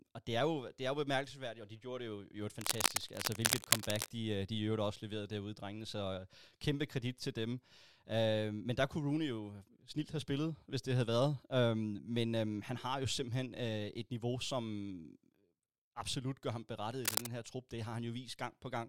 og det, er jo, det er jo bemærkelsesværdigt, og de gjorde det jo, jo et fantastisk, altså hvilket comeback de, øh, de i øvrigt også leverede derude, drengene, så øh, kæmpe kredit til dem. Øh, men der kunne Rooney jo snilt have spillet, hvis det havde været, øh, men øh, han har jo simpelthen øh, et niveau, som absolut gør ham berettiget i den her trup. Det har han jo vist gang på gang,